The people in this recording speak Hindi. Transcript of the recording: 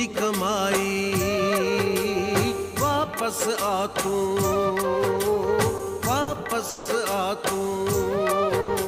जी कमाई वापस आ तू वापस आ तू